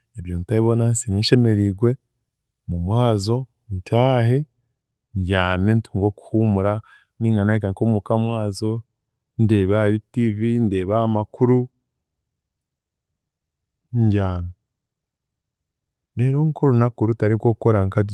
ebyo ntabibona nsibe nshemeriigwe mumwazo ntaahe mbyame ntunge okuhuumura ninga naahika nk’omuka mwazo ndeebe ahari TV ndeebe aha makuru mbyame. Reero nk'orunaku rutari nk’okukora katugire